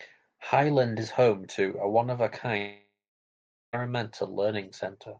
Highland is home to a one of a kind environmental learning center.